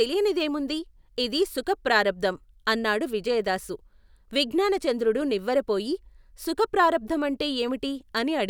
తెలియనిదేముంది? ఇది సుఖప్రారబ్ధం ! అన్నాడు విజయదాసు. విజ్ఞానచంద్రుడు నివ్వెరపోయి, సుఖ ప్రారబ్ధమంటే ఏమిటి? అని